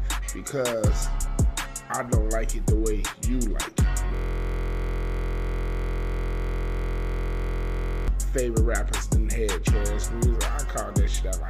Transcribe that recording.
Because I don't like it the way you like it. favorite rappers didn't had trash music. I called that shit out